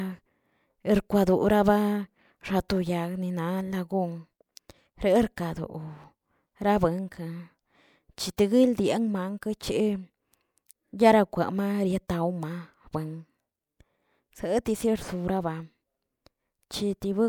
erkwadoraba, xatoyag ninalgon gerkadon rabuenkaꞌ chitiguildian man wiche yarakwama ritawma segueti sirsabra chitibigato